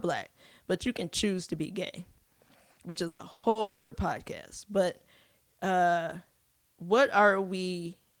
black, but you can choose to be gay, which is a whole podcast. But uh, what are we